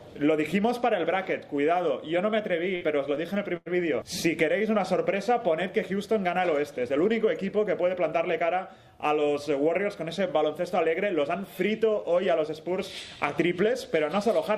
Lo dijimos para el bracket, cuidado. Yo no me atreví, pero os lo dije en el primer vídeo. Si queréis una sorpresa, poned que Houston gana el oeste. Es el único equipo que puede plantarle cara a los Warriors con ese baloncesto alegre. Los han frito hoy a los Spurs a triples, pero no solo